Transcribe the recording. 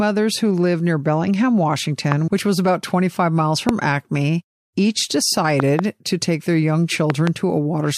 mothers who lived near Bellingham, Washington, which was about 25 miles from Acme, each decided to take their young children to a waterslide